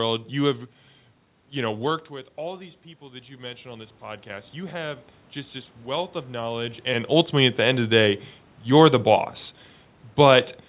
world. You have, you know, worked with all these people that you mentioned on this podcast. You have just this wealth of knowledge, and ultimately, at the end of the day, you're the boss. But